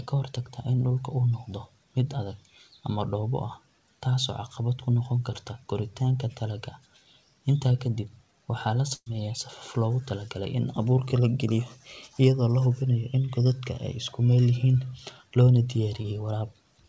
ka hortagtaa in dhulka uu noqdo mid adag ama dhoobo ah taasoo caqabad ku noqon karta koritaanka dalagga. Intaa kadib waxaa la sameeyaa safaf loogu talagalay in abuurka la geliyo iyadoo la hubinayo in godadka ay isku meel yihiin loona diyaariyay waraab.